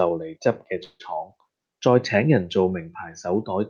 就黎執既廠，再請人造名牌手袋